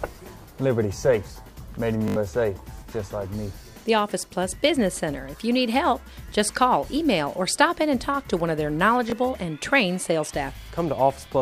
Liberty Safes, made in USA, just like me the Office Plus Business Center. If you need help, just call, email, or stop in and talk to one of their knowledgeable and trained sales staff. Come to Office Plus